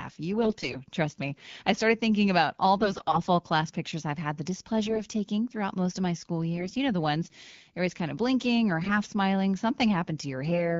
laugh. You will too, trust me. I started thinking about all those awful class pictures I've had the displeasure of taking throughout most of my school years. You know, the ones you're always kind of blinking or half smiling, something happened to your hair,